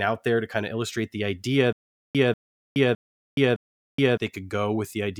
out there to kind of illustrate the idea they could go with the idea